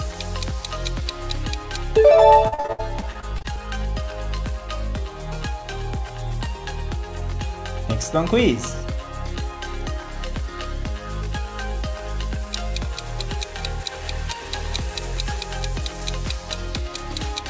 Next one quiz.